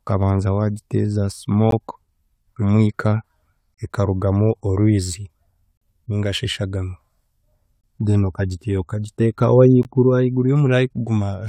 okabanza waagiteeza smoke omwika ekarugamu orwizi ningashi eshagama then okagi okagiteeka aho ahiguru ahiguru y'omuriro ahikugumasi